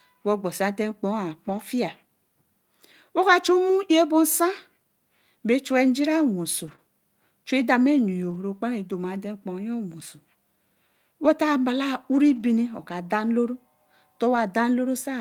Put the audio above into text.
we ogbosi adekpoo a kpor-fii woka chu nmo ɛhi bo nsa be chuu njira weso chuu demanu we te mbalo auri bine ka daa nlōri-oh ntewa ada nlor̄-oh, saa